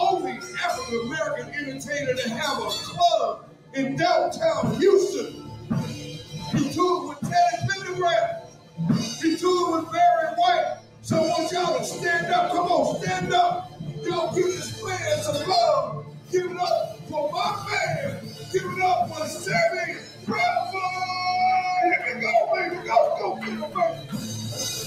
only African American entertainer to have a club in downtown Houston.